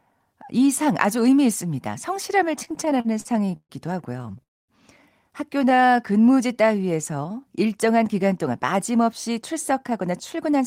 이 상 아주 의미 있습니다. 성실함을 칭찬하는 상이기도 하고요. 학교나 근무지 따위에서 일정한 기간 동안 빠짐없이 출석하거나 출근한